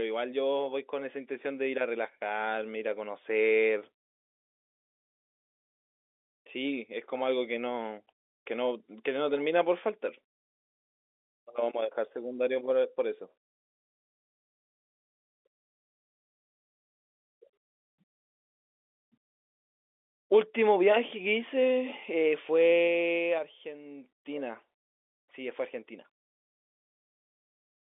igual yo voy con esa intención de ir a relajarme, ir a conocer. Sí, es como algo que no, que no, que no termina por faltar. No Lo vamos a dejar secundario por, por eso. Último viaje que hice eh, fue Argentina. Sí, fue a Argentina.